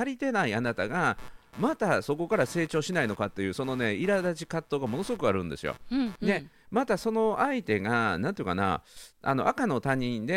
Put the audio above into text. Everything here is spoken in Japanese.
りてないあなたが、またそこから成長しないのかっていうそのね苛立ち葛藤がものすごくあるんですよ。うんうん、でまたその相手が何て言うかなあの赤の他人